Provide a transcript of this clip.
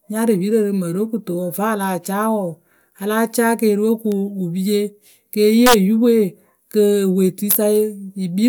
nyarɩpirǝ rɨ mǝrɨwe kǝto vǝ́ a lah caa wǝǝ, a láa caa keeriwe kɨ wǝ pie kɛ yee oyupǝwe kɨ ewetuiyǝ sa yǝ kpii